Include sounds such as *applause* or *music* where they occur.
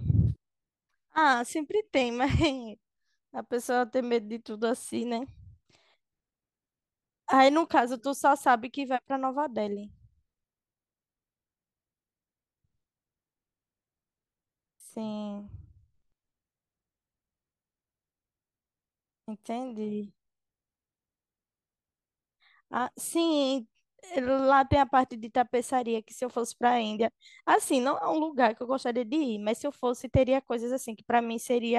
Ah, sempre tem, mas *laughs* a pessoa tem medo de tudo assim, né? Aí, no caso, tu só sabe que vai pra Nova Delhi. Sim, entendi. Ah, sim, eh, lá tem a parte de tapeçaria que se eu fosse para a Índia, assim, não é um lugar que eu gostaria de ir, mas se eu fosse, teria coisas assim que para mim seria